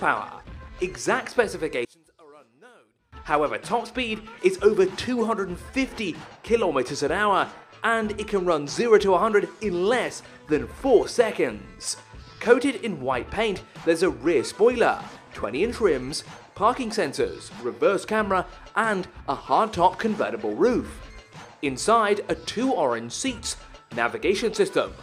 horsepower. Exact specifications are unknown, however, top speed is over 250 kilometers an hour and it can run 0 to 100 in less than 4 seconds. Coated in white paint, there's a rear spoiler, 20-inch rims, parking sensors, reverse camera, and a hardtop convertible roof. Inside are two orange seats, navigation system,